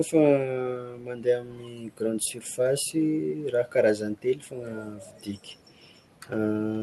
kôfa mandeha amin'ny grande surface raha karazagny telo fôgna vidiky,